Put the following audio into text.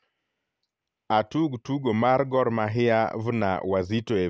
atug tugo mar gor mahia vna wazito